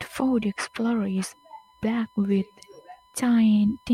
Ford Explorer is black with tinted